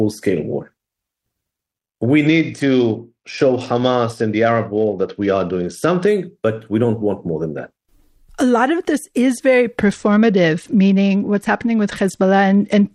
scale war. We need to show Hamas and the Arab world that we are doing something, but we don't want more than that. A lot of this is very performative, meaning what's happening with Hezbollah and, and